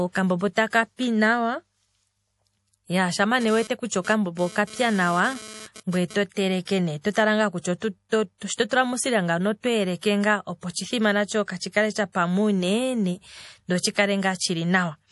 okambombo taka pi nawa, shama ne wu wete kutya okambombo okapya nawa, ngweye oto teleke nee, oto tala ngaa kutya oto- to shi to tulamo uusila ngano oto eleke ngaa, opo otshithima natsho katshi kale tsha pama uunene, no tshikale ngaa tshili nawa,